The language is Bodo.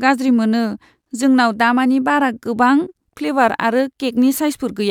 गाज्रि मोनो, जोंनाव दामानि बारा गोबां फ्लेवार आरो केकनि साइजफोर गैया।